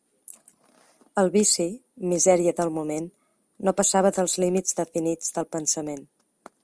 El vici —misèria del moment— no passava dels límits definits del pensament.